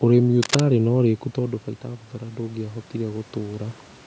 Ũrĩmi ũtarĩ na ũrikũru tondũ Phytophthora ndũngĩahotire gũtũũra